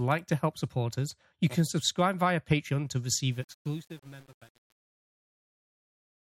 like to help support us, you can subscribe via Patreon to receive exclusive member benefits, including access to our